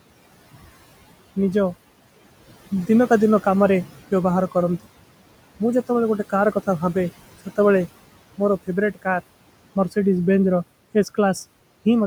କରୋଂତୀ ମୁଝେ ତବଲେ କୋଟେ କାର କୋଟେ। ଭାବେ ସବ ତବଲେ ମୁରୋ ଫେବରେଟ କାର ମର୍ସେଟୀଜ ବେଂଜରୋ ଏସ। କ୍ଲାସ ହୀ